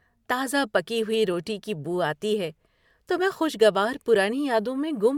تازہ پکی ہوئی روٹی کی بو آتی ہے تو میں خوشگوار پرانی یادوں میں گم